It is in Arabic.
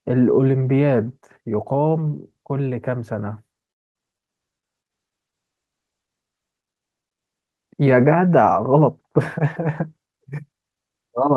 الأولمبياد يقام كل كام سنة يا جدع غلط غلط